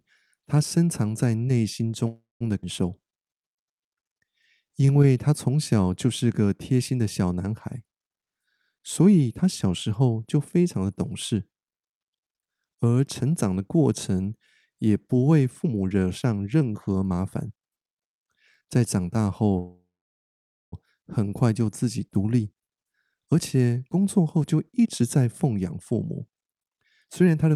他深藏在内心中的感受，因为他从小就是个贴心的小男孩，所以他小时候就非常的懂事，而成长的过程也不为父母惹上任何麻烦，在长大后很快就自己独立，而且工作后就一直在奉养父母。虽然他的